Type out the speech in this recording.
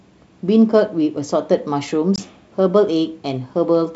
beancurd with Assorted Mushrooms herbal egg and herbal